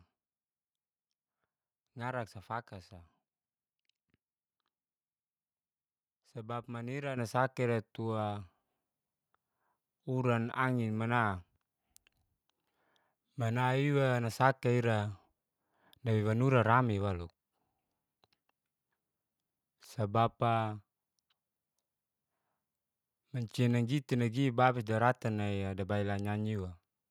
narak sa fakasa, sabab manaira dasaki'ra tua uran angin mana. Mana iwa nasaka ira dawe wanura rame wolu, sabab'a mancia najiti nagi babis daratan nai'e dabail anyi-anyi'wa,